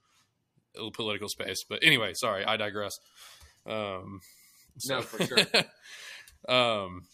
uh, political space. But anyway, sorry, I digress. Um, so. No, for sure. um,